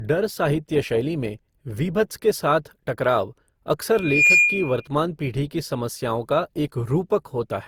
डर साहित्य शैली में, वीभत्स के साथ टकराव अक्सर लेखक की वर्तमान पीढ़ी की समस्याओं का एक रूपक होता